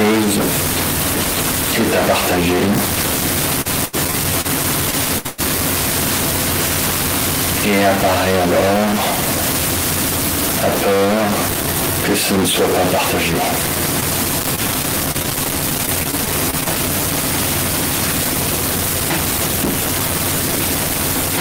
chose est à partager, Et apparaît alors la peur que ça ne soit pas partagé.